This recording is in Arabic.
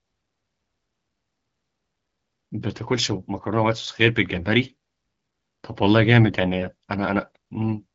ما بتاكلش مكرونه وايت صوص غير بالجمبري طب والله جامد يعني انا انا مم.